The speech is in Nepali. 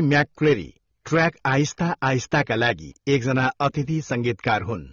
म्याकक्लेरी ट्र्याक आहिस्ता आहिस्ताका लागि एकजना अतिथि सङ्गीतकार हुन्।